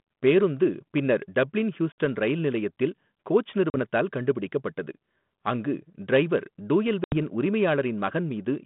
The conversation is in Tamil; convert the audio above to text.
பேருந்து பின்னர் டப்ளின் ஹியூஸ்டன் ரயில் நிலையத்தில் கோச் நிறுவனத்தால் கண்டுபிடிக்கப்பட்டது, அங்கு டிரைவர் டூயல்வேயின் உரிமையாளரின் மகன் மீது